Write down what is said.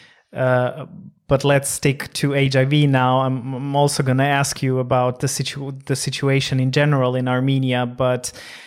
uh, but let's stick to HIV now. I'm, I'm also going to ask you about the, situ- the situation in general in Armenia, but